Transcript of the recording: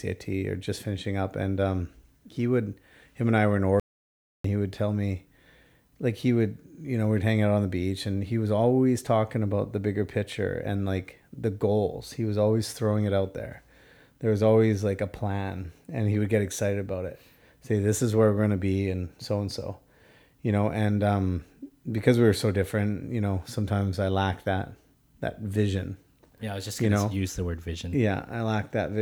BCIT or just finishing up, and um, he would, him and I were in Oregon, he would tell me, like he would you know we'd hang out on the beach and he was always talking about the bigger picture and like the goals he was always throwing it out there there was always like a plan and he would get excited about it say this is where we're going to be and so and so you know and um, because we were so different you know sometimes i lack that that vision yeah i was just gonna you know? use the word vision yeah i lack that